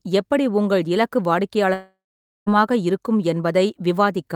எப்படி உங்கள் இலக்கு வாடிக்கையாளர்களுக்குப் பொருத்தமாக இருக்கும் என்பதை விவாதிக்கவும்.